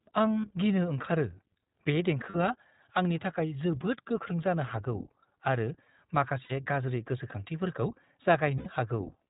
आं गिनो ओंखारो बे देंखोआ आंनि थाखाय जोबोद गोख्रों जानो हागौ आरो माखासे गाज्रि गोसोखांथिफोरखौ जागायनो हागौ।